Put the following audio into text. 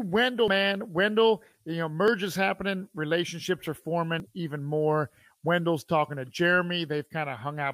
Wendell, man. Wendell, you know, merge is happening. Relationships are forming even more. Wendell's talking to Jeremy. They've kind of hung out